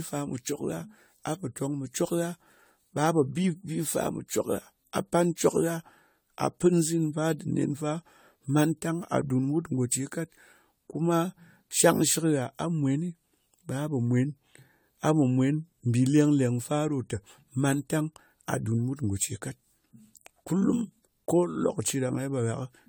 fa mwa me cot gha. A paton me cok gha, ɓa a pa bi fa me cok gha. A pan cok gha, a pin zin fa dir nen fa. Man-tang a dun ɓut goce kat kuma shangshik gha. A mwen ni, ɓa a pa mwen bi leng leng fa ta, mantan a dub ɓut goce. Kat kulum ko lokaci ye ɗan ye ɓa